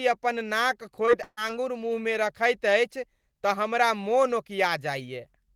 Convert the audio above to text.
अपन नाक खोदि आँगुर मुँह मे रखैत अछि तँ हमरा मोन ओकिया जाइए।